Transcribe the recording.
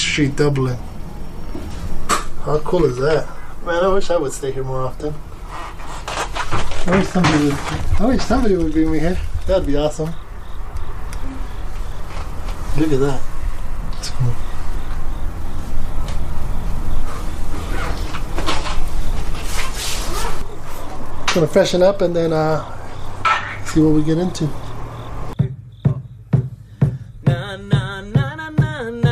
Street Dublin. How cool is that? Man, I wish I would stay here more often. I wish somebody would. I wish somebody would bring me here. That'd be awesome. Look at that. It's cool. Gonna freshen up and then uh, see what we get into.